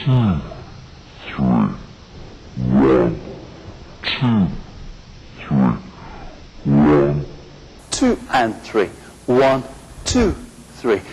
two, three. One, two, three. One, two and three. One, two, three.